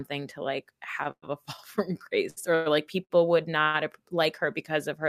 something to like have a fall from grace or like people would not like her because of her